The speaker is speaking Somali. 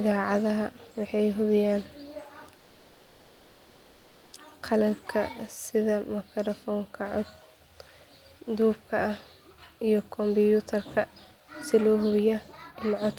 idaacadda waxay hubiyaan qalabka sida makarafoonka cod duubka iyo kombiyuutarka si loo hubiyo in codku